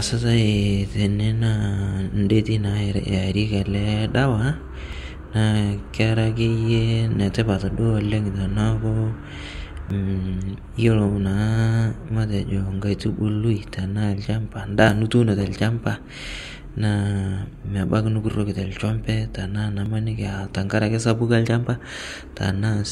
loasitai tenee naa ndetii naa earieki alee dawa naa kera akeye netipat duo oleng tanaaku iyolo naa matejo nkaitubului tanaa lshampa ndaa nutuuno telshampa naa mebaki nukuroki telshompee tanaa imanikii aa sapuko elshampaa tanaa